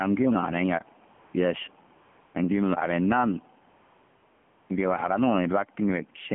Aŋ gêema hanayiŋa ru kiyai ši, aŋ gêema huma harayinnaa na gêema haranuŋoo ini raktiŋire ni ši